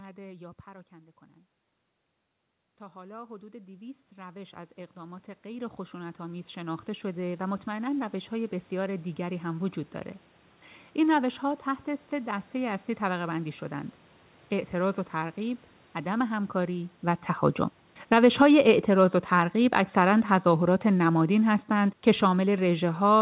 کرده یا پراکنده کنند. تا حالا حدود 200 روش از اقدامات غیر آمیز شناخته شده و مطمئنا روش های بسیار دیگری هم وجود داره. این روش ها تحت سه دسته اصلی طبقه بندی شدند. اعتراض و ترغیب، عدم همکاری و تهاجم. روش های اعتراض و ترغیب اکثرا تظاهرات نمادین هستند که شامل رژه ها،